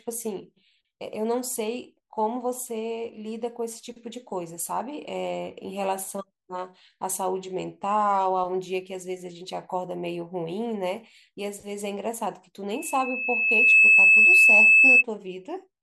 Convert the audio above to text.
assim, é, eu não sei como você lida com esse tipo de coisa, sabe? É, em relação à, à saúde mental, a um dia que às vezes a gente acorda meio ruim, né? E às vezes é engraçado que tu nem sabe o porquê, tipo, tá tudo certo na tua vida,